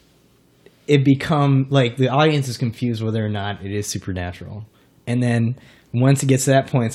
it become like the audience is confused whether or not it is supernatural. And then once it gets to that point, it's